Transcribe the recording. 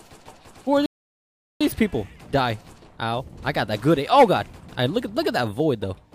Who are these people? Die. Ow. I got that good. Oh god! Alright, look, at, look at that void though.